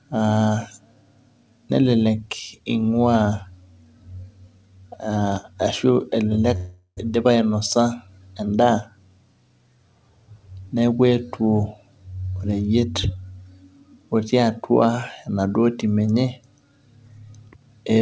aa nelelek ingua ashu idipa ainosa endaa neaku eetuo oreyiet otii atubenaduo tim enye